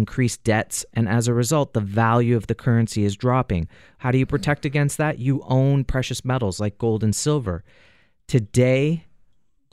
increase debts, and as a result, the value of the currency is dropping. How do you protect against that? You own precious metals like gold and silver. Today,